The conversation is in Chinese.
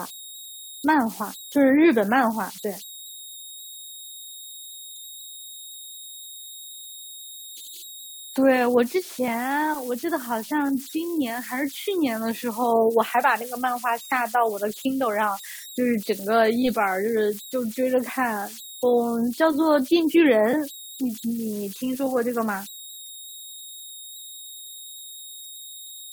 漫画就是日本漫画，对。对，我之前我记得好像今年还是去年的时候，我还把那个漫画下到我的 Kindle 上，就是整个一本儿就是就追着看。嗯，叫做《电锯人》，你你听说过这个吗？